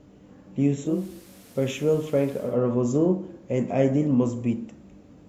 Liu Si Percival Frank Aroozoo and Aidli Mosbit